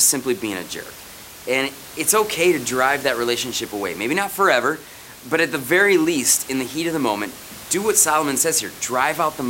just simply being a jerk. And it's okay to drive that relationship away. Maybe not forever, but at the very least, in the heat of the moment, do what Solomon says here drive out the